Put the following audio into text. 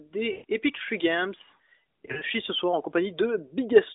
des Epic Free Games. Et je suis ce soir en compagnie de Bigaston.